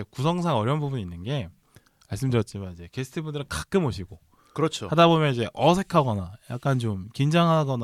구성상 어려운 부분이 있는 게 말씀드렸지만 이제 게스트분들은 가끔 오시고 그렇죠. 하다 보면 이제 어색하거나 약간 좀 긴장하거나